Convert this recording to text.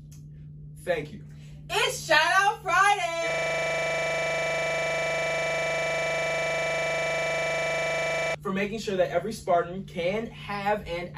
Thank you. It's Shout Out Friday! for making sure that every Spartan can have and